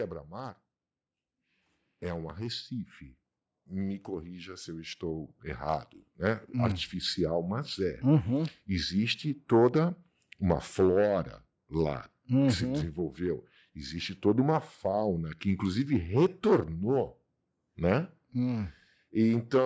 quebra-mar é um arrecife. Me corrija se eu estou errado, né? Uhum. Artificial, mas é. Uhum. Existe toda uma flora lá que se uhum. desenvolveu. Existe toda uma fauna que, inclusive, retornou, né? Hum. E então,